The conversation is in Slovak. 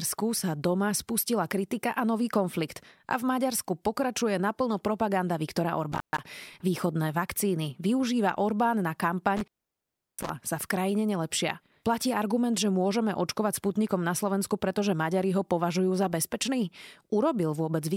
Maďarsku sa doma spustila kritika a nový konflikt. A v Maďarsku pokračuje naplno propaganda Viktora Orbána. Východné vakcíny využíva Orbán na kampaň, sa v krajine nelepšia. Platí argument, že môžeme očkovať sputnikom na Slovensku, pretože Maďari ho považujú za bezpečný? Urobil vôbec